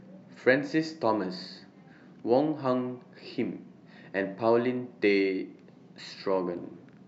Francis Thomas Wong Hung Khim and Paulin Tay Straughan